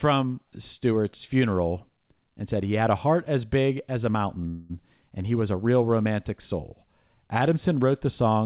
from Stuart's funeral and said, He had a heart as big as a mountain, and he was a real romantic soul. Adamson wrote the songs